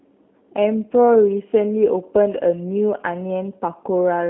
Amparo recently opened a new Onion Pakora